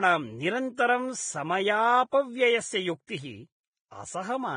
निरन्तरं समयापव्ययस्य युक्तिः असहमाना